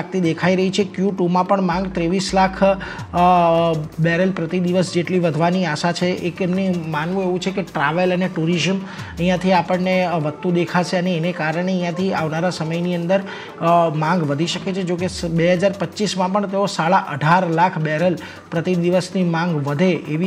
લાગતી દેખાઈ રહી છે ક્યુ ટુમાં પણ માંગ ત્રેવીસ લાખ બેરલ પ્રતિ દિવસ જેટલી વધવાની આશા વ્યવસ્થા છે એક એમની માનવું એવું છે કે ટ્રાવેલ અને ટુરિઝમ અહીંયાથી આપણને વધતું દેખાશે અને એને કારણે અહીંયાથી આવનારા સમયની અંદર માંગ વધી શકે છે જોકે બે હજાર પચીસમાં પણ તેઓ સાડા અઢાર લાખ બેરલ પ્રતિ દિવસની માંગ વધે એવી